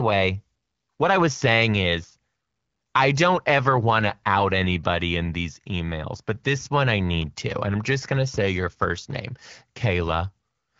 Anyway, what I was saying is, I don't ever want to out anybody in these emails, but this one I need to. And I'm just going to say your first name, Kayla.